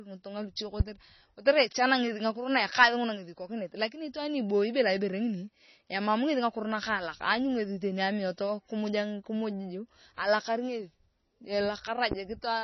ka ngitunga luche kotere ichana ngethi ngakiro na eekath nguna ngethi ikokinit lakini itwaan ni iboyi bila ibere ngini emam ngethi ngakiro nakalaak aanyu ngeth teni amioto kimuja kimuji alakar ngeth elakara jik too